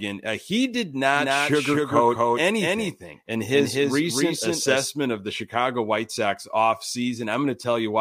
Uh, he did not sugarcoat anything in his recent assessment of the Chicago White Sox offseason. I'm going to tell you